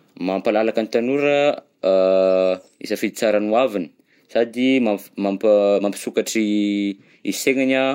mampalalaka ny tanora a hisafidy tsara ny ho aviny, sady mampifa- mampa- mampisokatry i saignany an,